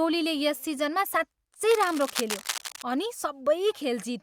टोलीले यस सिजनमा साँच्चै राम्रो खेल्यो अनि सबै खेल जित्यो।